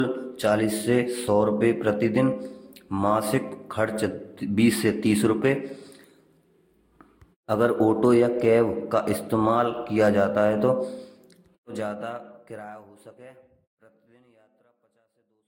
चालीस से सौ रुपये प्रतिदिन मासिक खर्च बीस से तीस रुपये। अगर ऑटो या कैब का इस्तेमाल करा जाता है तो ज्यादा किराया हो सके। प्रतिदिन यात्रा में पचास से दो